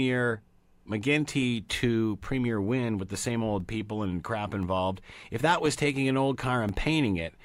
premier McGuinty to Premier Wynne with the same old people and crap involved, if that was taking an old car and painting it,